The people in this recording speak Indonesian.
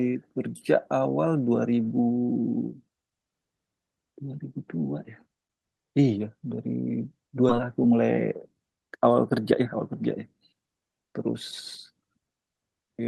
kerja awal 2000. 2002 ya. Iya, dari malah aku mulai awal kerja ya, awal kerja ya. Terus ya